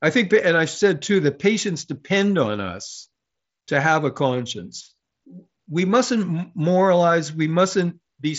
I think, and I said too, the patients depend on us to have a conscience. We mustn't moralize, we mustn't be